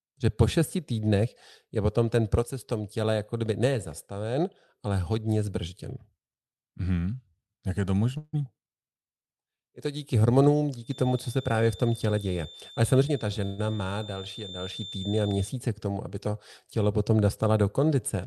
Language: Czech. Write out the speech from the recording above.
Že po šesti týdnech je potom ten proces v tom těle jako kdyby ne zastaven, ale hodně zbržděn. Mm-hmm. Jak je to možné? Je to díky hormonům, díky tomu, co se právě v tom těle děje. Ale samozřejmě ta žena má další a další týdny a měsíce k tomu, aby to tělo potom dostala do kondice.